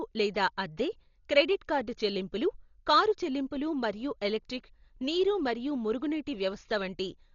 లేదా అద్దె, credit card చెల్లింపులు, కారు చెల్లింపులు మరియు ఎలక్ట్రిక్, నీరు మరియు మురుగునీటి వ్యవస్థ వంటి